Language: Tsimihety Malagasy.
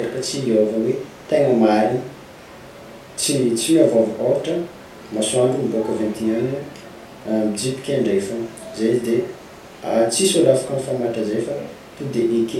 tsy hiova tegna marigna tsy tsy miovaova, ôhatra masoandro miboaka avy antignanana mijibika andrefana zay de ah tsisy ologno afaka mifamatra zay, fa ton'de eke